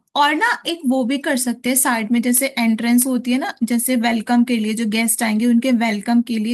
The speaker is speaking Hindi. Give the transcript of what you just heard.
और ना एक वो भी कर सकते हैं साइड में जैसे एंट्रेंस होती है ना जैसे वेलकम के लिए जो गेस्ट आएंगे उनके वेलकम के लिए